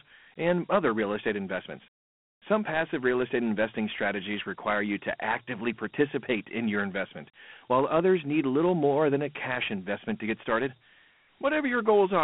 and other real estate investments. Some passive real estate investing strategies require you to actively participate in your investment, while others need little more than a cash investment to get started. Whatever your goals